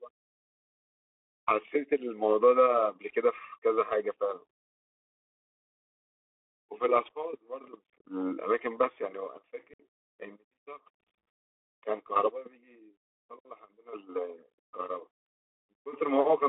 حسيت الموضوع ده قبل كده في كذا حاجه فعلا وفي الاسفلت برضه مش في الاماكن بس يعني هو انا فاكر ان في شخص كان كهربائي بيجي يصلح عندنا الكهرباء من كتر ما هو كان